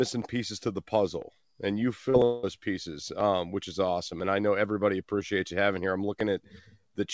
missing pieces to the puzzle and you fill those pieces, um, which is awesome. And I know everybody appreciates you having here. I'm looking at the